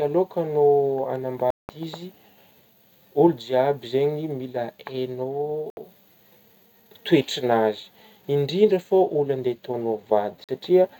alôkagnao anambady izy, ôlo jiaby zegny mila haignao toetragnazy indrindra fô ôlo andeha ataognao vady satria